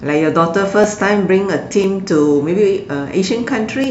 like your daughter first time bringing a team to maybe a Asian country